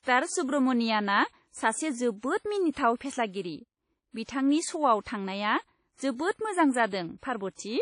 Mister सुब्रमनियानआ सासे जोबोद मिनिथाव फेस्लागिरि। बिथांनि श'आव थांनाया जोबोद मोजां जादों, पार्बथि।